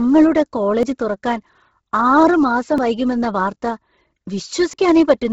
ഞങ്ങളുടെ കോളേജ് തുറക്കാൻ ആറ് മാസം വൈകുമെന്ന വാർത്ത വിശ്വസിക്കാനേ പറ്റുന്നില്ല.